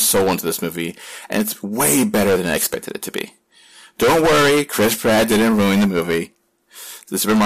soul into this movie, and it's way better than I expected it to be. Don't worry, Chris Pratt didn't ruin the movie. The Super